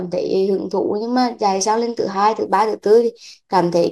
thấy hứng thú nhưng mà dài sau lên thứ hai, thứ ba, thứ tư thì cảm thấy cái